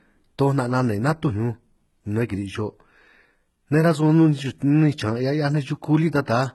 toj 'na' nane, natúj ñunj nu'hue kiri' xo' nej rasun nun ninj xiñan' nun ninj xiñan' hia 'hiaj nej chuku lí ta taj,